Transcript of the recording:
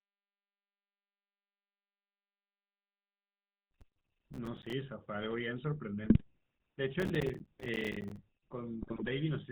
No, sí, o sea, fue algo bien sorprendente. De hecho, el de eh, con, con Davey, no sé